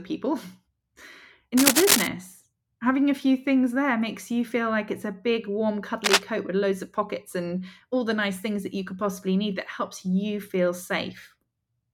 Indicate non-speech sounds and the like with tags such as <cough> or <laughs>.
people <laughs> in your business. Having a few things there makes you feel like it's a big, warm, cuddly coat with loads of pockets and all the nice things that you could possibly need that helps you feel safe.